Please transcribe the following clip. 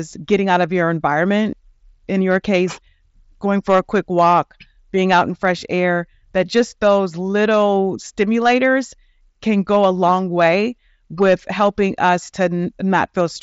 getting out of your environment, in your case, going for a quick walk, being out in fresh air, that just those little stimulators can go a long way with helping us to n- not feel